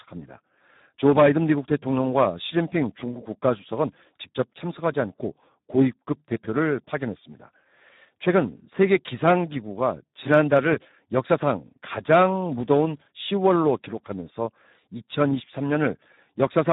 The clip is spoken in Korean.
참석합니다. 조 바이든 미국 대통령과 시진핑 중국 국가주석은 직접 참석하지 않고 고위급 대표를 파견했습니다. 최근 세계 기상기구가 지난달을 역사상 가장 무더운 10월로 기록하면서 2023년을 역사상